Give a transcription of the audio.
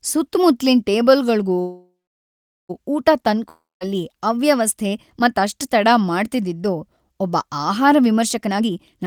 ಸುತ್ತಮುತ್ಲಿನ್ ಟೇಬಲ್‌ಗಳ್ಗೂ ಊಟ ತಂದ್ಕೊಡೋದ್ರಲ್ಲಿ ಅವ್ಯವಸ್ಥೆ ಮತ್ತೆ ಅಷ್ಟ್‌ ತಡ ಮಾಡ್ತಿದ್ದಿದ್ದು, ಒಬ್ಬ ಆಹಾರ ವಿಮರ್ಶಕನಾಗಿ